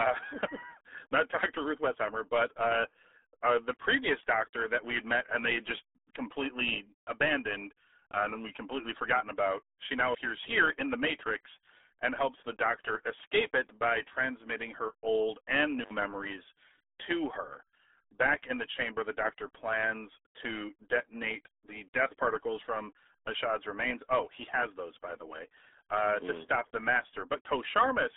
uh, not Dr. Ruth Westheimer, but uh, uh, the previous doctor that we had met and they had just completely abandoned and we completely forgotten about, she now appears here in the Matrix and helps the Doctor escape it by transmitting her old and new memories to her. Back in the chamber, the Doctor plans to detonate the death particles from Ashad's remains. Oh, he has those, by the way, uh, to mm. stop the Master. But Ko Sharmus,